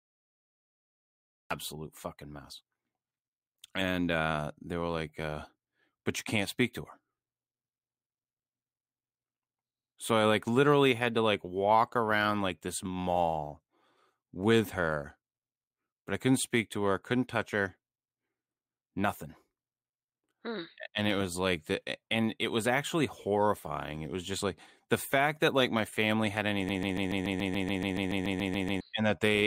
absolute fucking mess. And uh they were like uh but you can't speak to her. So I like literally had to like walk around like this mall with her but I couldn't speak to her, couldn't touch her, nothing. Hmm. And it was like the, and it was actually horrifying. It was just like the fact that like my family had anything and that they